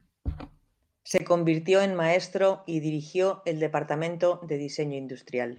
Se convirtió en maestro y dirigió el departamento de diseño industrial.